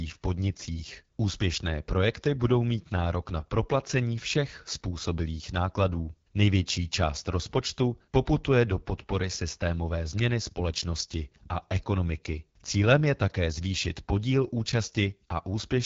v podnicích. Úspěšné projekty budou mít nárok na proplacení všech způsobilých nákladů. Největší část rozpočtu poputuje do podpory systémové změny společnosti a ekonomiky. Cílem je také zvýšit podíl účasti a